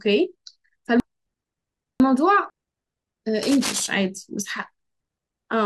اوكي فالموضوع آه، انجلش عادي بس ح-